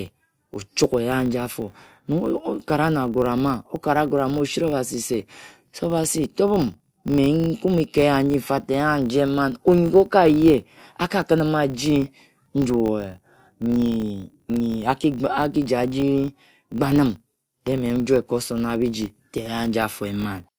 ochuk eya aji afo. Nong o kara ano agore a ama, o kara agore o siri obhasi se, se obhasi tobh m me n kume ka eya nji fa ta eyea nji eman. Onyuk o ka ye, a ka khin m aji njue nnyi nyi a kiji gban m. De mme njoe ka osona bhiji ta eya aji afo eman.